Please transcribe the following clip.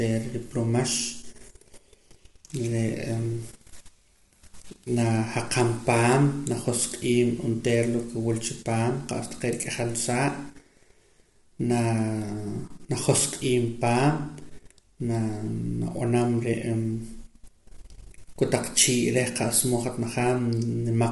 onteera ripluumax re'ee najaqam paam najosq'iim onteera lo ke wul chipaam qa's taqee' rik'ajam saa' naa najosq'iim paam naa nab'anam re'ee kotaq chii' reh qa'sa moo hat najaam nimaq